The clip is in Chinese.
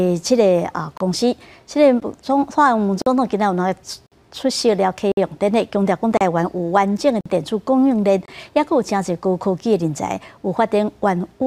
诶，即个啊公司，即个总，欢我们总统今仔有来出席了启用，典礼，强调讲台湾有完整的电子供应链，也佫有真侪高科技人才，有发展玩